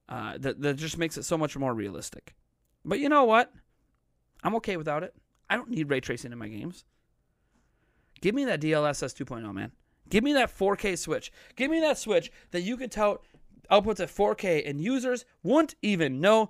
uh, that, that just makes it so much more realistic. But you know what? I'm okay without it. I don't need ray tracing in my games. Give me that DLSS 2.0, man. Give me that 4K Switch. Give me that Switch that you can tout outputs at 4K and users won't even know